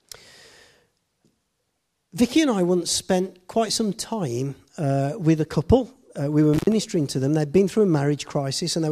Vicky and I once spent quite some time uh, with a couple. Uh, we were ministering to them. They'd been through a marriage crisis and they